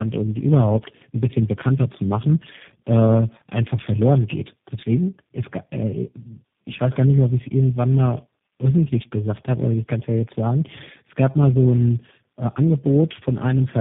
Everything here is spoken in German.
und überhaupt ein bisschen bekannter zu machen, äh, einfach verloren geht. Deswegen ist, ich weiß gar nicht, ob ich es irgendwann mal öffentlich gesagt habe, aber ich kann es ja jetzt sagen. Es gab mal so ein Angebot von einem